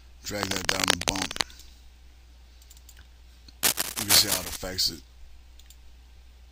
drag that down the bump. We can see how it affects it.